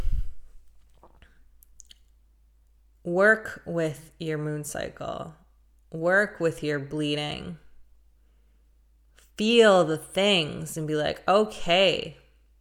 work with your moon cycle work with your bleeding. Feel the things and be like, okay,